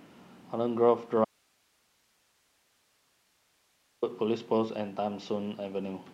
Holland Grove Drive Police Post and Tham Soong Avenue